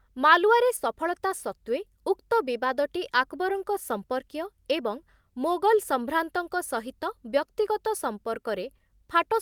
ମାଲ୍‌ୱାରେ ସଫଳତା ସତ୍ତ୍ୱେ, ଉକ୍ତ ବିବାଦଟି ଆକବରଙ୍କ ସମ୍ପର୍କୀୟ ଏବଂ ମୋଗଲ ସମ୍ଭ୍ରାନ୍ତଙ୍କ ସହିତ ବ୍ୟକ୍ତିଗତ ସମ୍ପର୍କରେ ଫାଟ